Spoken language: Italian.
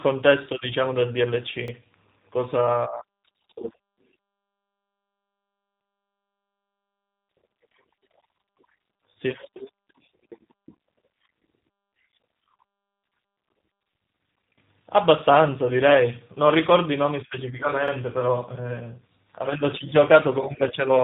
contesto, diciamo, del DLC? Cosa... Sì, abbastanza direi. Non ricordo i nomi specificamente, però eh, avendoci giocato comunque ce l'ho